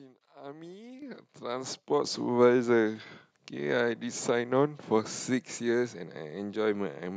in army I'm sports supervisor okay I did sign on for six years and I enjoy my army